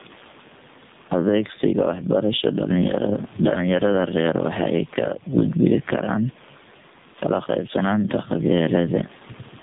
Adegsiga Waxbarasho, dhalinyarada rer waxay kaga gudbi karaan kala qaybsanaanta qabyaaladda.